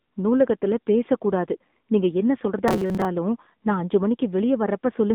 நூலகத்துல பேசக் கூடாது. நீங்க என்ன சொல்றதா இருந்தாலும் நான் அஞ்சு மணிக்கு வெளிய வர்றப்ப சொல்லுங்க.